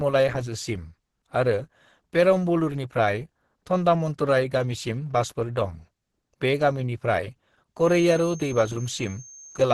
हाजोसिम, आरो पेरम्बलूरनिफ्राय थन्डामन्तुरई गामिसिम बासफोर दं। बे गामिनिफ्राय करैयारू दैबाज्रुमसिम